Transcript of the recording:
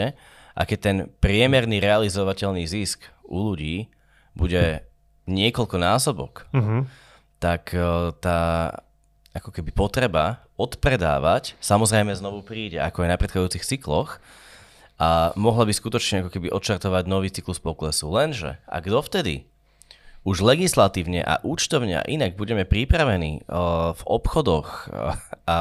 A keď ten priemerný realizovateľný zisk u ľudí bude niekoľko násobok, mm-hmm. tak tá ako keby potreba odpredávať samozrejme znovu príde, ako aj na predchádzajúcich cykloch, a mohla by skutočne ako keby odčartovať nový cyklus poklesu. Lenže, a kto vtedy? Už legislatívne a účtovne a inak budeme pripravení e, v obchodoch e, a